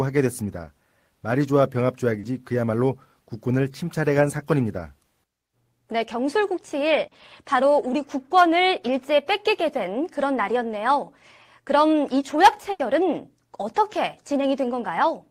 하게 됐습니다. 말이 좋아 병합조약이지 그야말로 국군을 침탈해간 사건입니다. 네, 경술국치일 바로 우리 국권을 일제에 뺏기게 된 그런 날이었네요. 그럼 이 조약 체결은 어떻게 진행이 된 건가요?